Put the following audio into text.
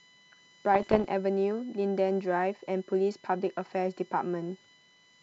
Brighton Avenue Linden Drive and Police Public Affairs Department